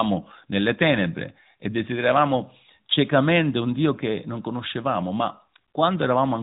nelle tenebre e desideravamo ciecamente un Dio che non conoscevamo, ma quando eravamo